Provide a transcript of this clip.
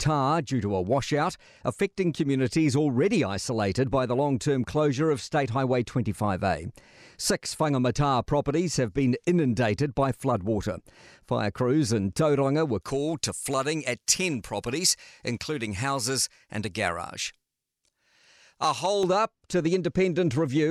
due to a washout, affecting communities already isolated by the long term closure of State Highway 25A. Six Whangamata properties have been inundated by floodwater. Fire crews in Tauranga were called to flooding at 10 properties, including houses and a garage. A hold up to the independent review